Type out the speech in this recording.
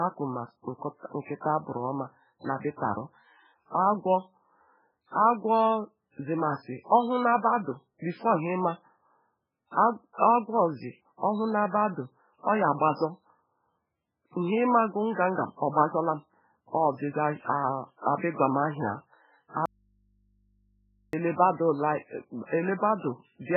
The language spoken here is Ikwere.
obu yay nkita boro-oma nu obitaru. Agwo Agwo zimasi oruna before ima Agwo zi ophuna baou oya gbazor nhegi mag. u nga ngam ogbasolam odide apigama ahiah Agwo elebadu nlike ele badu bia